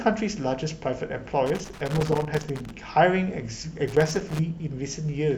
country's largest private employers Amazon has been hiring aggressively in recent